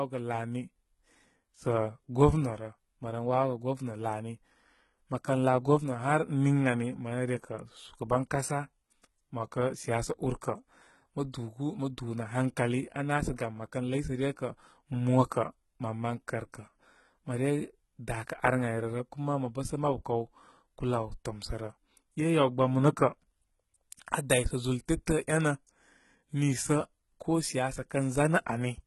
wawogə laani sə governor rə. Mə ren wawogə governor laani. məkən laa governor, har niŋani, mə ren re kə shugaban kasa. Mə ‘wakə siyasa úrkə, mə dúgú, mə dú nə hankali. Aná sə gam mə kən ləysəryə kə mo kə mən mən kər kə, mə re dákə ar ən áy rə rə. kuma mə bə sə mabu kaw kuláw tomsə rə. É yaw gbamu nə kə aa daysa zúl tetə énə, niisə ko siyasa kən zanə ani.